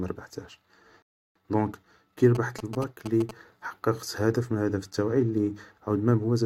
ما ربحتهش, دونك كلي كي ربحت الباك حققت هدف من الاهداف تاوعي لي زاد